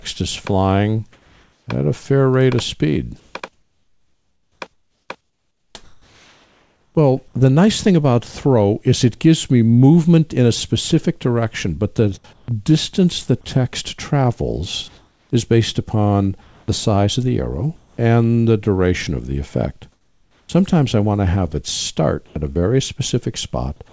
is flying at a fair rate of speed. Well, the nice thing about throw is it gives me movement in a specific direction, but the distance the text travels is based upon the size of the arrow and the duration of the effect. Sometimes I want to have it start at a very specific spot